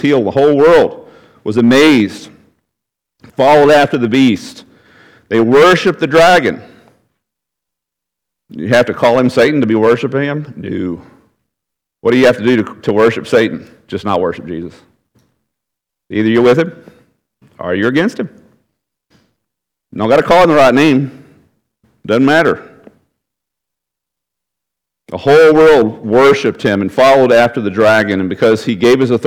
healed. The whole world was amazed, followed after the beast. They worshiped the dragon. You have to call him Satan to be worshiping him? No. What do you have to do to, to worship Satan? Just not worship Jesus. Either you're with him or you're against him. You don't got to call him the right name. Doesn't matter. The whole world worshiped him and followed after the dragon, and because he gave his